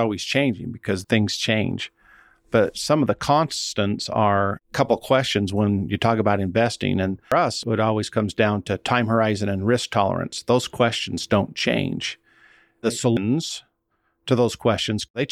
always changing because things change. But some of the constants are a couple questions when you talk about investing. And us, it always comes down to time horizon and risk tolerance. Those questions don't change. The solutions to those questions, they